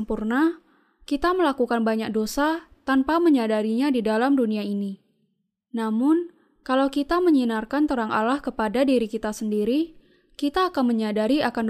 sempurna, kita melakukan banyak dosa tanpa menyadarinya di dalam dunia ini. Namun, kalau kita menyinarkan terang Allah kepada diri kita sendiri, kita akan menyadari akan